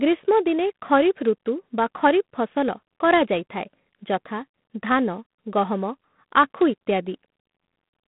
ଗ୍ରୀଷ୍ମଦିନେ ଖରିଫ୍‌ ଋତୁ ବା ଖରିଫ୍‌ ଫସଲ କରାଯାଇଥାଏ ଯଥା: ଧାନ, ଗହମ, ଆଖୁ ଇତ୍ୟାଦି ।